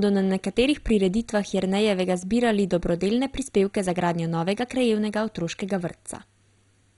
bodo na nekaterih prireditvah Jernejevega zbirali dobrodelne prispevke za gradnjo novega krajevnega otroškega vrtca.